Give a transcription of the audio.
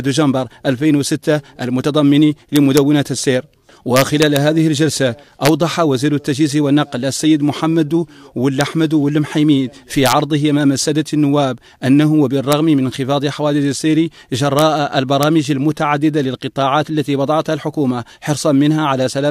دجنبر 2006 المتضمن لمدونة السير وخلال هذه الجلسة أوضح وزير التجهيز والنقل السيد محمد والأحمد والمحيميد في عرضه أمام السادة النواب أنه وبالرغم من انخفاض حوادث السير جراء البرامج المتعددة للقطاعات التي وضعتها الحكومة حرصا منها على سلامة